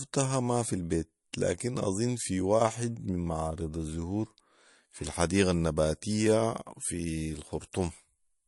شفتها ما في البيت ،لكن اظن في واحد من معارض الزهور في الحديقه النباتيه في الخرطوم